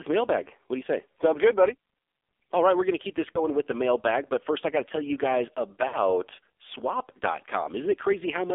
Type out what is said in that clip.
this mailbag. What do you say? Sounds good, buddy. All right, we're going to keep this going with the mailbag, but first I got to tell you guys about swap.com. Isn't it crazy how